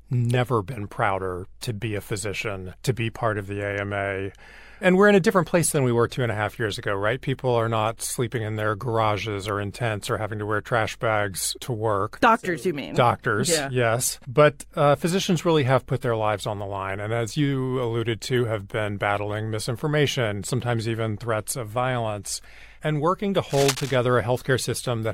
never been prouder to be a physician, to be part of the AMA. And we're in a different place than we were two and a half years ago, right? People are not sleeping in their garages or in tents or having to wear trash bags to work. Doctors, so, you mean? Doctors, yeah. yes. But uh, physicians really have put their lives on the line. And as you alluded to, have been battling misinformation, sometimes even threats of violence and working to hold together a healthcare system that